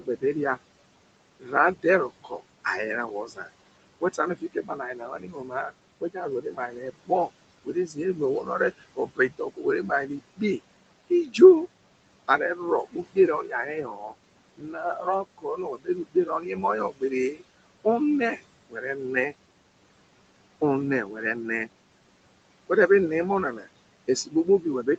gbe be ria ro̱ adhe̱ ro̱ ko̱ aye ra we̱ oza who ta nọ fiki ekpano̱ aye nana wani woma ha we̱ je̱ nyaze wo ve mu aye na e̱bọ re ọbọ e̱dhogo who̱ re mu aye na ekpe ijo a yo̱ ho no̱ a rọ ko̱ ukpe ro rie̱ emo̱ yo̱ gbere he one̱ who̱ re̱ ne̱ one̱ whọ re̱ ne who te be ne emo̱ nana esi kpokpobi whe be ta